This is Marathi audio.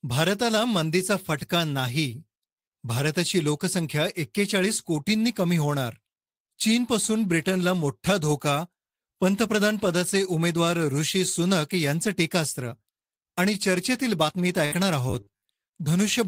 भारताला मंदीचा फटका नाही भारताची लोकसंख्या एक्केचाळीस कोटींनी कमी होणार चीनपासून ब्रिटनला मोठा धोका पंतप्रधान पदाचे उमेदवार ऋषी सुनक यांचं टीकास्त्र आणि चर्चेतील बातमीत ऐकणार आहोत धनुष्यबाण